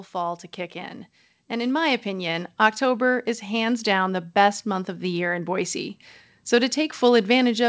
fall to kick in. And in my opinion, October is hands down the best month of the year in Boise. So, to take full advantage of